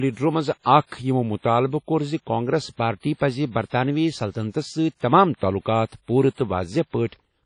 لیڑرو منٛز اکھ یِمَو مُطالبہٕ کوٚر زِ کانگریس پارٹی پَزِ برطانوی سلطنتس سۭتۍ تمام تعلقات پوٗرٕ تہٕ واضح پٲٹھۍ